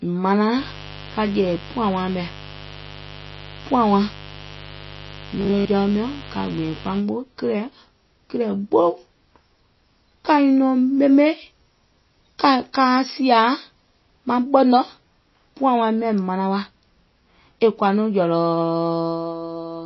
mìŋ manaŋ ka jè pɔ̀ɔ̀ŋwaaŋ mɛ̀, pɔ̀ɔ̀ŋwaaŋ. nyuno ja mɛ̀, ka gbìàŋ kpamò, kìlɛ̀, kìlɛ̀ ɓou, kaiŋ nɔŋ ɓeme, ka ka kaa sìà maŋ ɓɔ̀nɔ, pɔ̀ɔ̀ŋwaaŋ mɛ̀ manaŋ wa. È kɔ̀à nɔŋ jɔ̀lɔ̀ɔɔɔ.